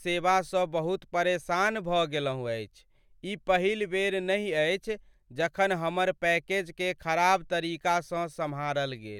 सेवासँ बहुत परेशान भऽ गेलहुँ अछि, ई पहिल बेर नहि अछि जखन हमर पैकेजकेँ खराब तरीकासँ सम्हारल गेल।